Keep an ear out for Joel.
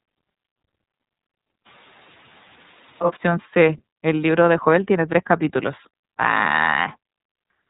Opción C. El libro de Joel tiene tres capítulos. Ah,